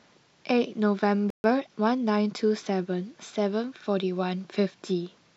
eight November one nine two seven seven forty one fifty